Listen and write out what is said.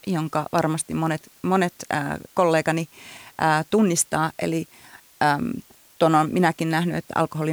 jonka varmasti monet, monet äh, kollegani äh, tunnistaa. Eli äm, ton on minäkin nähnyt, että alkoholin